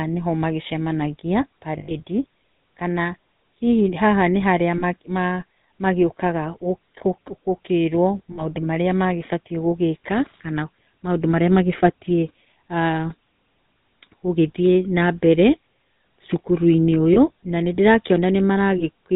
nĩho macemanagia mbarĩndi kana hihi haha nĩharĩa magĩũkaga gũkĩrwo maũndũ marĩa mabatiĩ gwĩka kana maũndũ marĩa magĩbatiĩ gũgĩthiĩ na mbere cukuru -inĩ ũyũ na nĩndĩrakĩona maragĩkĩina